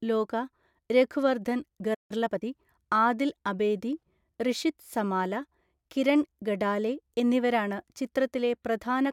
ലോക, രഘുവർധൻ ഗർലപതി, ആദിൽ അബേദി, റിഷിത് സമാല, കിരൺ ഗഡാലെ എന്നിവരാണ് ചിത്രത്തിലെ പ്രധാന